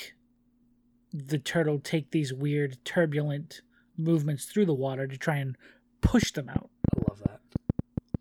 the turtle take these weird turbulent movements through the water to try and push them out. I love that.